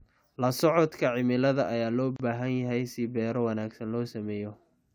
La socodka cimilada ayaa loo baahan yahay si beero wanagsan loo sameeyo.